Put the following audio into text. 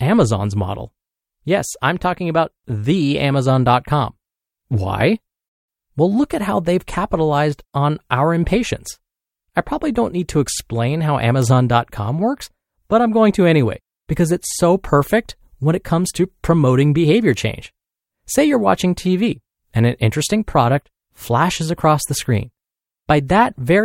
Amazon's model. Yes, I'm talking about the Amazon.com. Why? Well, look at how they've capitalized on our impatience. I probably don't need to explain how Amazon.com works, but I'm going to anyway, because it's so perfect when it comes to promoting behavior change. Say you're watching TV and an interesting product flashes across the screen. By that very